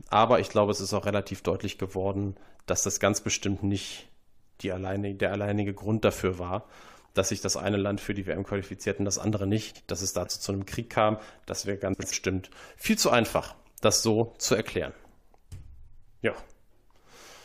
Aber ich glaube, es ist auch relativ deutlich geworden, dass das ganz bestimmt nicht die alleine, der alleinige Grund dafür war, dass sich das eine Land für die WM qualifiziert und das andere nicht, dass es dazu zu einem Krieg kam. Das wäre ganz bestimmt viel zu einfach, das so zu erklären. Ja.